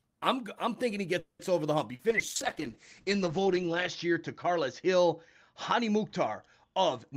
I'm, I'm thinking he gets over the hump. He finished second in the voting last year to Carles Gil, Hani Mukhtar of